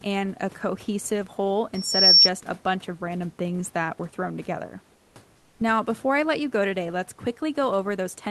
and a cohesive whole instead of just a bunch of random things that were thrown together. Now, before I let you go today, let's quickly go over those 10